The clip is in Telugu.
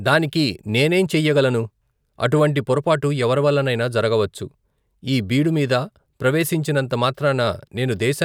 దానికి నేనేం చెయ్యగలను, అటు వంటి పొరపాటు ఎవరివల్లనైనా జరగవచ్చు, ఈ బీడుమీద ప్రవేశించినంత మాత్రాన నేను